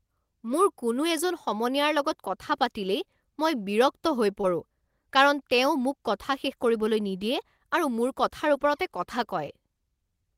মোৰ কোনো এজন সমনীয়াৰ লগত কথা পাতিলেই মই বিৰক্ত হৈ পৰোঁ কাৰণ তেওঁ মোক কথা শেষ কৰিবলৈ নিদিয়ে আৰু মোৰ কথাৰ ওপৰতে কথা কয়।